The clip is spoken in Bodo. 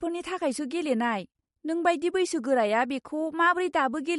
थाखायसो गेलेनाय। नोंबायदि बैसोगोराया बेखौ माब्रै दाबो